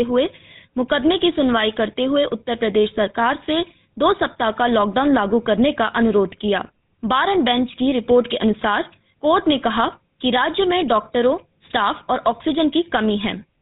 हुए मुकदमे की सुनवाई करते हुए उत्तर प्रदेश सरकार से दो सप्ताह का लॉकडाउन लागू करने का अनुरोध किया बार एंड बेंच की रिपोर्ट के अनुसार कोर्ट ने कहा कि राज्य में डॉक्टरों स्टाफ और ऑक्सीजन की कमी है